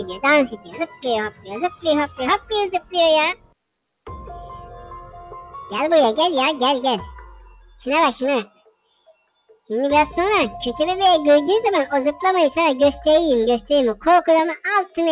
ediyor, dans ediyor. Zıplıyor, hoplıyor, zıplıyor, hoplıyor, hoplıyor, zıplıyor ya. Gel buraya gel ya, gel gel. Şuna bak şuna. Şimdi biraz sonra kötü bebeği gördüğün zaman o zıplamayı sana göstereyim göstereyim. Korkudan altın